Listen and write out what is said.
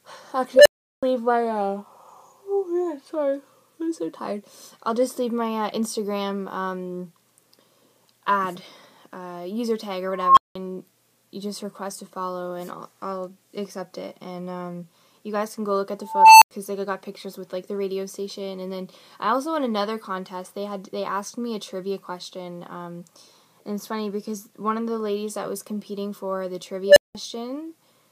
Actually, leave my uh, oh yeah, sorry, I'm so tired. I'll just leave my uh, Instagram um ad uh, user tag or and you just request to follow, and I'll, I'll accept it. And um, you guys can go look at the because like I got pictures with like the radio station, and then I also won another contest. They had they asked me a trivia question. Um, and it's funny because one of the ladies that was competing for the trivia question